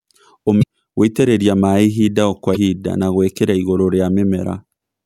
- gũitĩrĩria maĩ ihinda o kwa ihinda na gwĩkĩra igũrũ rĩa mĩmera